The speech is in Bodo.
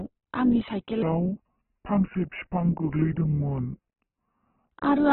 आंनि साइकेलाव फांसे बिफां गोग्लैदोंमोन, आरो